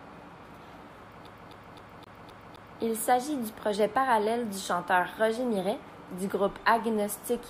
Il s'agit du projet parallèle du chanteur Roger Miret, du groupe Agnostic